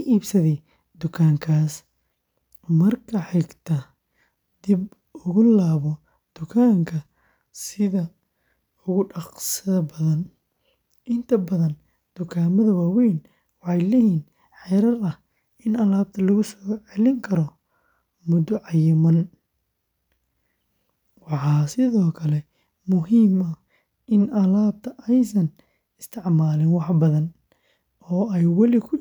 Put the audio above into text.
iibsaday dukaankaas. Marka xigta, dib ugu laabo dukaanka sida ugu dhaqsaha badan inta badan dukaamada waaweyn waxay leeyihiin xeer ah in alaabta lagu soo celin karo muddo cayiman. Waxaa sidoo kale muhiim ah in alaabta aysan isticmaalin wax badan, oo ay weli ku